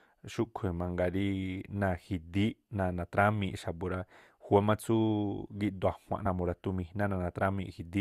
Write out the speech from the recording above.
xúꞌkhui̱ mangaa rí náa̱ jidííꞌ náa̱ natrámiiꞌ xa̱bu̱ rá, júwá má tsúúꞌ gíꞌdoo a̱jua̱nꞌ náa̱ mura̱tumijná náa̱ natrámii̱ jidííꞌ.